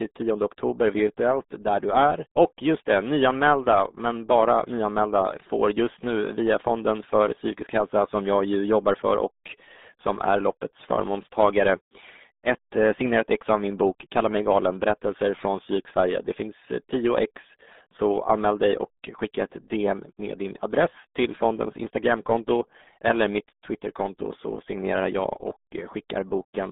till 10 oktober virtuellt där du är. Och just det, nyanmälda, men bara nyanmälda, får just nu via Fonden för psykisk hälsa som jag ju jobbar för och som är loppets förmånstagare ett eh, signerat ex av min bok Kalla mig galen, berättelser från Psyk-Sverige. Det finns eh, tio ex, så anmäl dig och skicka ett DM med din adress till fondens Instagramkonto eller mitt Twitterkonto så signerar jag och eh, skickar boken.